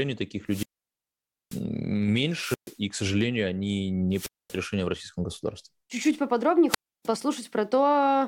таких меньше, и, к сожалению, они не решения в российском государстве. Чуть-чуть поподробнее послушать про то,